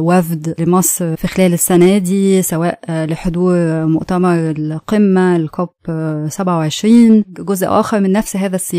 وفد لمصر في خلال السنه دي سواء آه، لحضور مؤتمر القمه الكوب 27 آه، جزء اخر من نفس هذا